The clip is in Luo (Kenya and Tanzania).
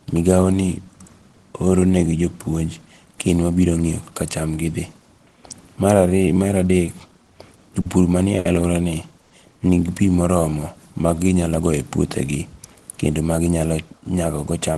migao ni oronegi jopuonj kendo mabirongi'yo kaka chamgi thi, marariyo maradek japur manie aluorani nigi pi moromo ma ginyalo goye puothegi kendo maginyalo gogo